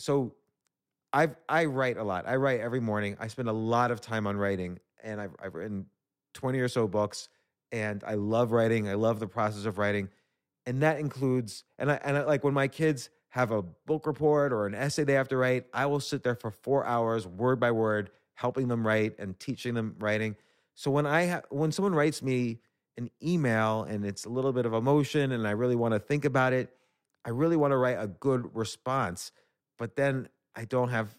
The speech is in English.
So I've I write a lot. I write every morning. I spend a lot of time on writing, and I've I've written twenty or so books, and I love writing. I love the process of writing, and that includes and I and I, like when my kids have a book report or an essay they have to write, I will sit there for four hours, word by word, helping them write and teaching them writing. So when I ha- when someone writes me an email and it's a little bit of emotion and I really want to think about it, I really want to write a good response. But then I don't have